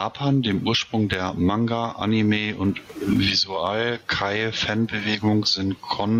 Japan, dem Ursprung der Manga-, Anime- und Visual-Kei-Fanbewegung, sind